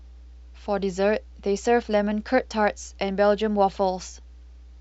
for dessert they serve Lemon Curt Tarts and Belgium Waffles